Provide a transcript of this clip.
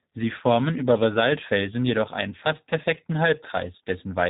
Sie formen über Basaltfelsen jedoch einen fast perfekten Halbkreis, dessen Weite